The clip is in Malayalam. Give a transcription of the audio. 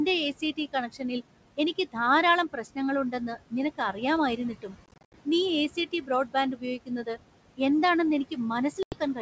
എന്‍റെ എ.സി.ടി. കണക്ഷനിൽ എനിക്ക് ധാരാളം പ്രശ്‌നങ്ങളുണ്ടെന്ന് നിനക്ക് അറിയാമായിരുന്നിട്ടും നീ എ.സി .ടി .ബ്രോഡ്‌ബാൻഡ് ഉപയോഗിക്കുന്നത് എന്താണെന്നു എനിക്ക് മനസ്സിലാക്കാൻ